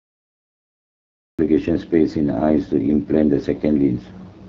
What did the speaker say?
space in the eyes to implant the second lens